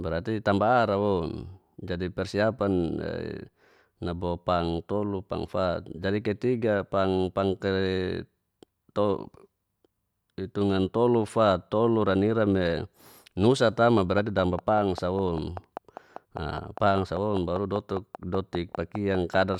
berarti tamba ar ra woun, dadi persiapan e nabo pang tolu pang fat dari ketiga pang pang ke to hitungan tolu fat tolu ra nira me nusa tama berarti damba pang sa woun. a pang sa woun baru dotuk dotik pakiang kadar